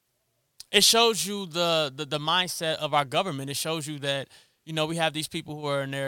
it shows you the, the the mindset of our government it shows you that you know we have these people who are in